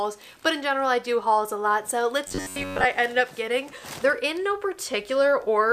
but in general i do hauls a lot so let's just see what i ended up getting they're in no particular order